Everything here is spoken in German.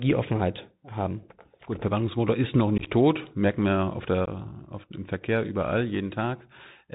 Technologieoffenheit haben. Gut, Verbrennungsmotor ist noch nicht tot, merken wir auf der, auf, im Verkehr überall, jeden Tag.